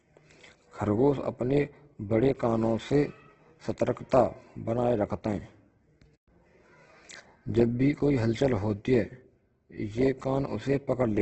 Kharagosh apane bade kanon se satkaarta banaye rahate hain. Jab bhi koi halchal hoti hay. Yeh kaan usee pkad